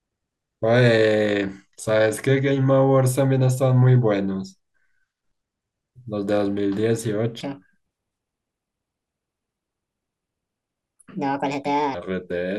Oye, ¿sabes qué Game Awards también están muy buenos? Los de dos mil dieciocho No, ¿cuál GTA? Red Dead.